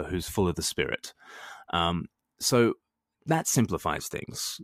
who's full of the Spirit. Um, so that simplifies things.